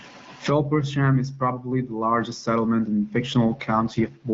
Felpersham is probably the largest settlement in the fictional county of